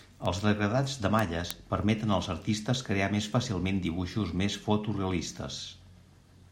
Els degradats de malles permeten als artistes crear més fàcilment dibuixos més foto realistes.